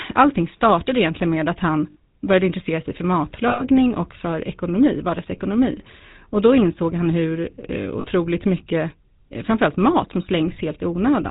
Allting startade egentligen med att han började intressera sig för matlagning och för ekonomi, vardagsekonomi. Och då insåg han hur eh, otroligt mycket, eh, framförallt mat som slängs helt i onödan.